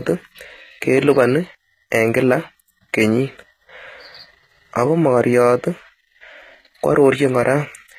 keliponi en kila kenyit. ago mogoriot koarorojin kora